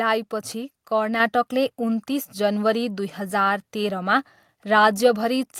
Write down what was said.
ढिलाइपछि, कर्नाटकले उन्तिस जनवरी दुई हजार तेह्रमा राज्यभरि